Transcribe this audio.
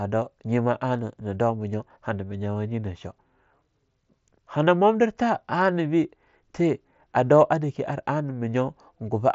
a dau nyima anah na dau minyawa hana nyinah shoo. Hana momdirtha anah be tee a dou ar a dake ar ana minyo eing gubah